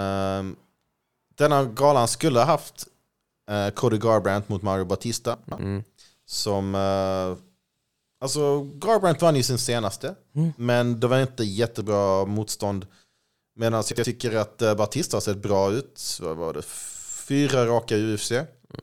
Um, denna galan skulle ha haft Uh, Cody Garbrandt mot Mario Batista. Mm. Som... Uh, alltså, Garbrandt vann ju sin senaste. Mm. Men det var inte jättebra motstånd. Medan jag tycker att uh, eh, Batista har sett bra ut. Vad var det? Fyra raka i UFC. Mm.